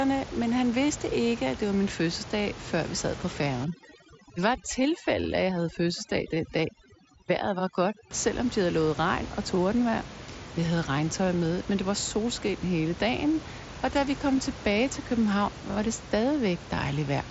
men han vidste ikke, at det var min fødselsdag, før vi sad på færgen. Det var et tilfælde, at jeg havde fødselsdag den dag. Vejret var godt, selvom de havde lovet regn og tordenvejr. Vi havde regntøj med, men det var solskin hele dagen, og da vi kom tilbage til København, var det stadigvæk dejligt vejr.